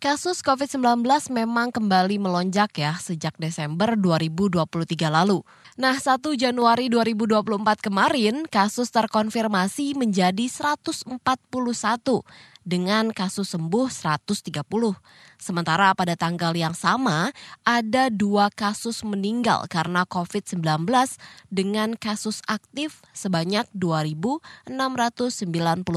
Kasus COVID-19 memang kembali melonjak ya sejak Desember 2023 lalu. Nah, 1 Januari 2024 kemarin, kasus terkonfirmasi menjadi 141 dengan kasus sembuh 130. Sementara pada tanggal yang sama ada dua kasus meninggal karena COVID-19 dengan kasus aktif sebanyak 2.694.